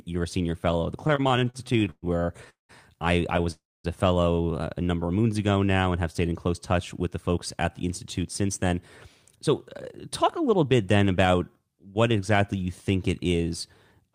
you're a senior fellow at the Claremont Institute where I, I was a fellow uh, a number of moons ago now and have stayed in close touch with the folks at the institute since then so uh, talk a little bit then about what exactly you think it is